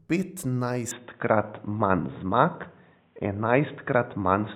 petnajstkrat manj zmag, enajstkrat manj